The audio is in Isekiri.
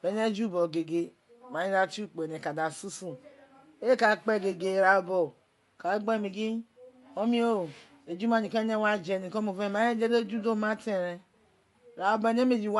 bere tubo gho gege main ma te ukpo ene kada susu eii ka kpe gege ira bobo o ka da gin mummy o ejuma niko ene wa je niko mo fe mai je di eji do ma teren iva bobo ene meji wa